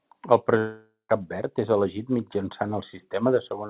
El Cap Verd és elegit mitjançant el sistema de segona